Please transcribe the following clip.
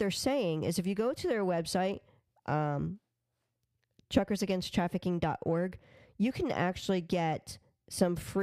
they're saying is if you go to their website, um, truckersagainsttrafficking.org, you can actually get some